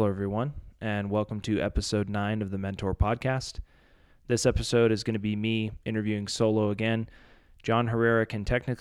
everyone, and welcome to episode nine of the Mentor Podcast. This episode is going to be me interviewing solo again. John Herrera can technically